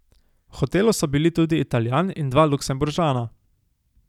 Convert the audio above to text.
V hotelu so bili tudi Italijan in dva Luksemburžana.